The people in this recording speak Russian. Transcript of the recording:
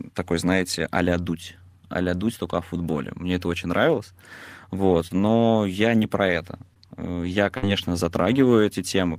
такой, знаете, а-ля дуть а-ля дуть только о футболе. Мне это очень нравилось. Вот. Но я не про это. Э, я, конечно, затрагиваю эти темы,